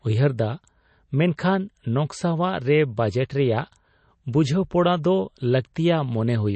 ᱩᱭᱦᱟᱹᱨ ᱫᱟ ᱾ᱢᱮᱱᱠᱷᱟᱱ ᱱᱚᱠᱥᱟᱣᱟᱜ ᱨᱮ ᱵᱟᱡᱮᱴ ᱨᱮᱭᱟᱜ ᱵᱩᱡᱷᱟᱹᱼᱯᱚᱲᱟ ᱫᱚ ᱞᱟᱹᱠᱛᱤᱭᱟᱜ ᱢᱚᱱᱮ